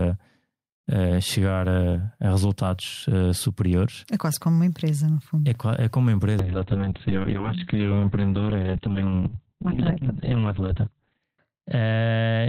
uh, chegar a, a resultados superiores. É quase como uma empresa, no fundo. É, é como uma empresa, exatamente. Eu, eu acho hum. que o empreendedor é também um, atleta. É, é um atleta. Uh,